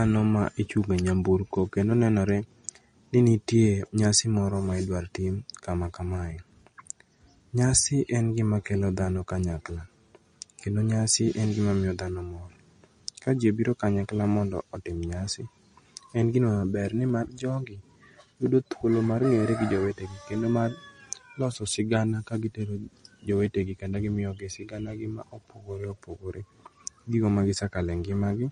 kano ma ichungo nyamburko kendo nenore ni nitie nyasi moro maidwartim kamakamae. Nyasi en gima kelo dhano kanyakla kendo nyasi en gima miyo dhano mor. Ka jii obiro kanyakla mondo otim nyasi en gima ber nima jogi yudo thuolo mar riwore gi jowetegi mar loso sigana ka gitero jowetegi kendo gimiyogi siganagi maopogore opogore, gigo magisekale ngimagi